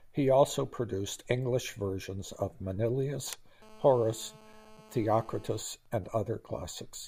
He also produced English versions of Manilius, Horace, Theocritus, and other classics.